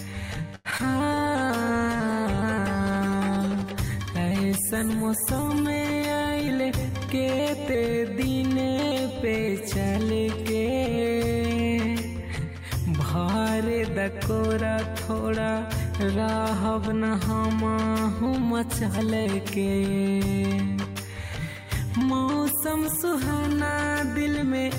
हाँ ऐसन मौसम आइले के ते दिन पे चल के राहब न हमाहू मचल के मौसम सुहाना दिल में